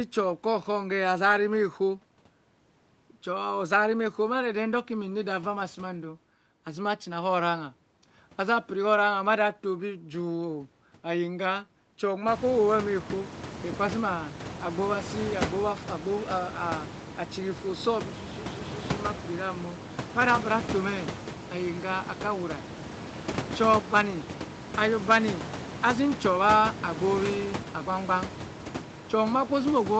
chow meh azari meh koh made den doh kii mi neh idah va ama si mando azina china ho rangha aza piri horangha ma 27 toh bi jow aying ga chow wuna owomo hay koh keh kah zima abowa si abow achihi foh soh sbi shi shi shi shi mah apiri ha moh maza atoh meh ayinga akah warah chow bani ayobani azim chowa abow ogban gbang chomoh zinoh obow